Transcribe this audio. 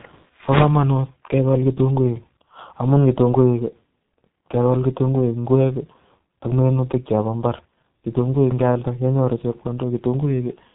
Pa kamanut kekol kitunguiik amun kitunguiik kealda kenyoru chepkondok kitunguyot